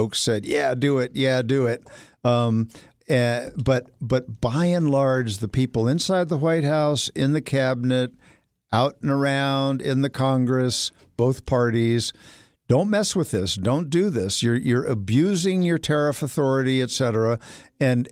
said, "Yeah, do it. Yeah, do it." Um, uh, but but by and large, the people inside the White House, in the cabinet, out and around in the Congress, both parties, don't mess with this. Don't do this. You're you're abusing your tariff authority, et cetera, and